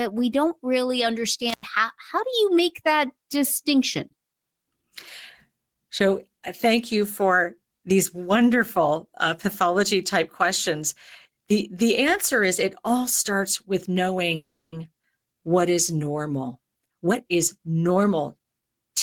that we don't really understand. How, how do you make that distinction? So, uh, thank you for these wonderful uh, pathology type questions. The, the answer is it all starts with knowing what is normal. What is normal